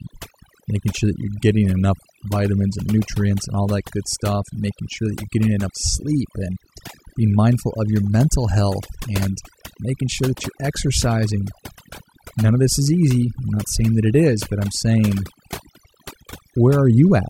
making sure that you're getting enough vitamins and nutrients and all that good stuff, and making sure that you're getting enough sleep and being mindful of your mental health and making sure that you're exercising. None of this is easy. I'm not saying that it is, but I'm saying, where are you